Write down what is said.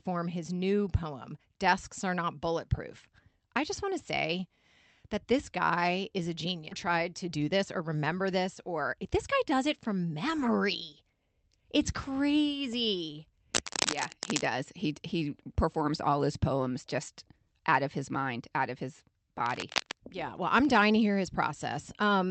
perform his new poem, Desks Are Not Bulletproof. I just want to say that this guy is a genius. tried to do this or remember this, or this guy does it from memory. It's crazy. Yeah, he does. He he performs all his poems just out of his mind, out of his body yeah well i'm dying to hear his process um